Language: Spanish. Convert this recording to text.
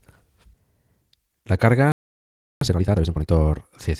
La carga se realiza a través de un conector